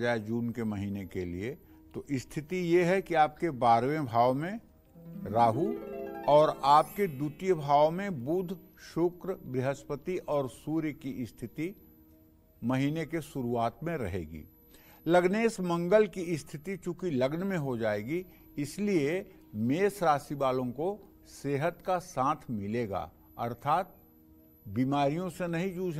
जाए जून के महीने के लिए तो स्थिति यह है कि आपके बारहवें भाव में राहु और आपके द्वितीय भाव में बुध शुक्र बृहस्पति और सूर्य की स्थिति महीने के शुरुआत में रहेगी लग्नेश मंगल की स्थिति चूंकि लग्न में हो जाएगी इसलिए मेष राशि वालों को सेहत का साथ मिलेगा अर्थात बीमारियों से नहीं जूझना